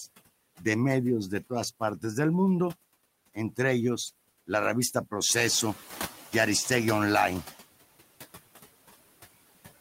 de medios de todas partes del mundo, entre ellos la revista Proceso y Aristegui Online.